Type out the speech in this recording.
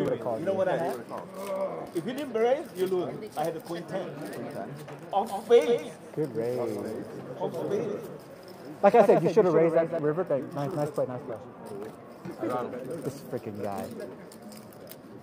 you. You, you know what I had? If you didn't raise, you lose. I had a queen ten. Of spades. Good raise. Off spades. spades. Like I said, you should have raised that river thing. Nice, nice play, nice play. this freaking guy.